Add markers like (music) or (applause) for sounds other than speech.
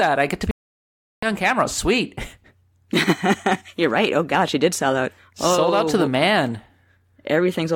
that. I get to be on camera. Sweet." (laughs) You're right. Oh gosh, she did sell out. Oh. Sold out to the oh. man. Everything's a